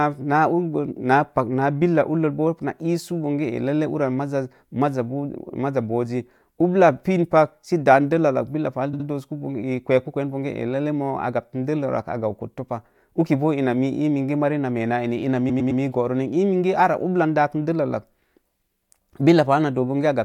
nə pak nə billa ulləl boo na iisu bonge ee məza məza məza boo gi, ubla pii pak sə dən dellalak, billa pa doosku, kweku kwen, dosuku bonge moo gapten dellallə ak a gau kotto pa, ubla n dəkən dellal lak, billapal na da bonge a